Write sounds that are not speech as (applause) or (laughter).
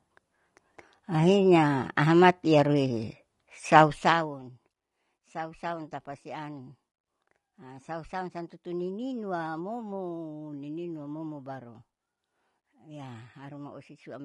akhirnya amataiarui sausaun sausaun tapasiam (hesitation) sausaunsian tutuni ninua momo nininua momo baru iyaharuma osisuam